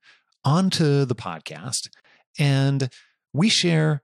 onto the podcast and we share